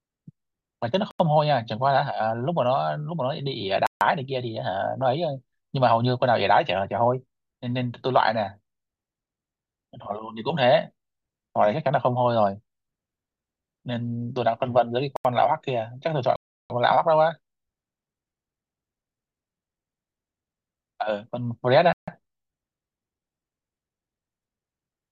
bản chất nó không hôi nha chẳng qua là hả lúc mà nó lúc mà nó đi ỉa đái này kia thì hả nó ấy thôi nhưng mà hầu như con nào ỉa đái chả chả hôi nên, nên tôi loại nè hỏi luôn thì cũng thế hỏi thì chắc chắn là không hôi rồi nên tôi đang phân vân giữa cái con lão hắc kia chắc tôi chọn con lão hắc đó quá ờ con Fred á